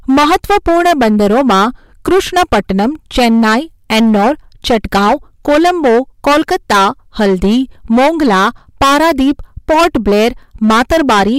મહત્ત્વપૂર્ણ બંદરોમાં કૃષ્ણપટ્ટનમ, ચેન્નાઈ, એન્નોર, ચટગાંવ, કોલંબો, કોલકાતા હલ્દી, મોંગલા, પારાદીપ, પોર્ટ બ્લેર, માતરબારી,